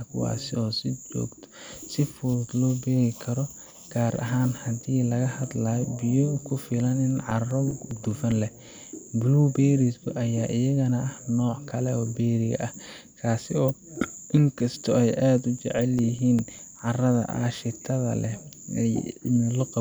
kuwaas oo si fudud loo beeri karo, gaar ahaan haddii laga hayo biyo ku filan iyo carro dufan leh. Blueberries ayaa iyagana ah nooc kale oo berry ah, inkastoo ay aad u jecel yihiin carrada aashitada leh iyo cimilo